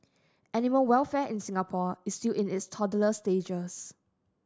animal welfare in Singapore is still in its toddler stages